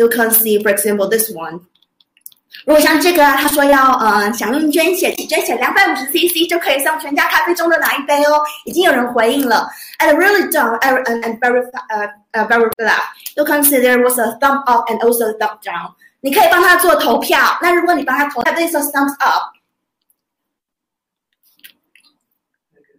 you can see, for example, this one. 如果像这个，他说要呃响应捐血，起捐血两百五十 CC 就可以送全家咖啡中的哪一杯哦。已经有人回应了 And really d o n e v e and very 呃呃 very l a v You can see there was a t h u m b up and also a t h u m b down. 你可以帮他做投票。那如果你帮他投get this a thumbs up.